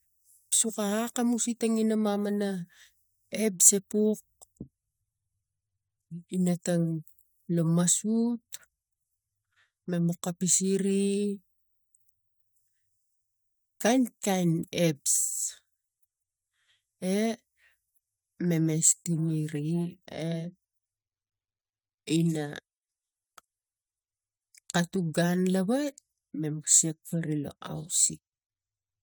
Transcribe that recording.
suka akamus ina mamana hep supup ina tang lo masut mama kapisiri kain kain heps e mema simiri ina katu gun lava mam siak pari lo ausik